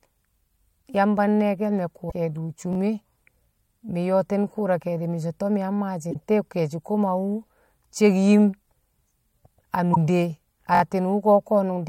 yamba ne̱ke̱l me̱ kṵṵra ke̱e̱de̱ wṵ cum e̱ mi̱ yooti̱n kṵṵra ke̱e̱di̱ mi̱ to̱ mi̱ yang maashi̱ nte̱e̱ ke̱e̱shi̱ koma wṵ cekyim a munde atti̱n wṵko̱ ko̱ nṵng